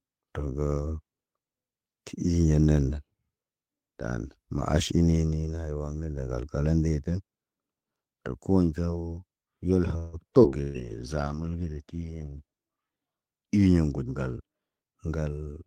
togə. Ti iɟiyen nan na taan ma aʃinen ne ne na waŋg ŋgal dagal kala ɓe tən. To kun ca wo, ihol hok tok zaham məlbe de tigeen. Iɲõ got ŋgal ŋga,